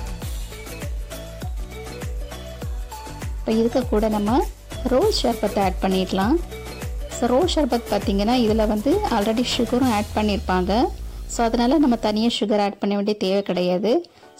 இப்போ இதுக்கு கூட நம்ம ரோஸ் ஷர்பத்தை ஆட் பண்ணிடலாம் ஸோ ரோஸ் ஷர்பத் பார்த்திங்கன்னா இதில் வந்து ஆல்ரெடி சுகரும் ஆட் பண்ணியிருப்பாங்க ஸோ அதனால் நம்ம தனியாக சுகர் ஆட் பண்ண வேண்டிய தேவை கிடையாது